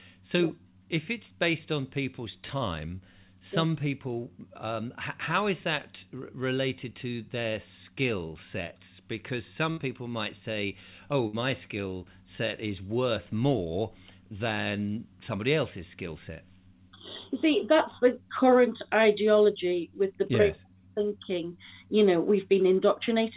So, if it's based on people's time, some people um, h- how is that r- related to their skill sets because some people might say oh my skill set is worth more than somebody else's skill set you see that's the current ideology with the yes. thinking you know we've been indoctrinated